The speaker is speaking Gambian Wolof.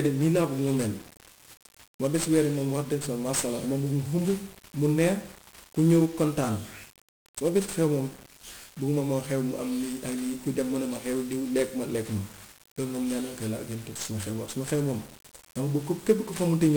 wedding nii laa bëgg mu mel sama bésu wedding moom wax masha allah dama bëgg mu xumb, mu neex ku ñëw kontaan sama bésu xew moom bëgguma moom xew mu am nii ak nii ku dem mu ne ma xewu diw lekku ma lekku ma loolu moom ñaanu ma ko yàlla ko ci suma xew what suma xew moom dama bëgg képp ku fa mun ti